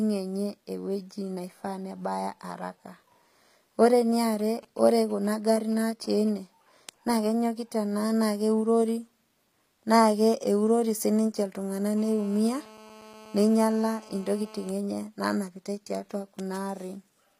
enye ewueji naifaa nebaya araka. Ore eniare, ore kuna garrin natii ene, na kenyokita naa na keurori, naake eurori sinche iltung'anak naa keumia, ninyala intokiting enye nanapitai tiatua kuna arrin.